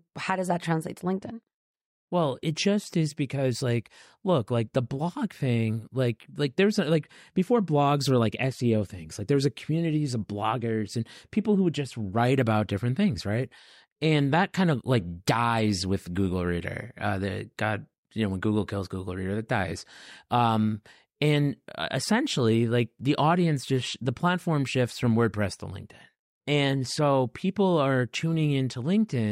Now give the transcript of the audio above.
how does that translate to LinkedIn? Well, it just is because like look, like the blog thing, like like there's a, like before blogs were like SEO things. Like there was a communities of bloggers and people who would just write about different things, right? And that kind of like dies with Google Reader. Uh that got, you know, when Google kills Google Reader, that dies. Um and uh, essentially like the audience just the platform shifts from WordPress to LinkedIn and so people are tuning into LinkedIn